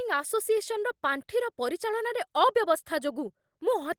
ଆସୋସିଏସନ୍‌ର ପାଣ୍ଠିର ପରିଚାଳନାରେ ଅବ୍ୟବସ୍ଥା ଯୋଗୁଁ ମୁଁ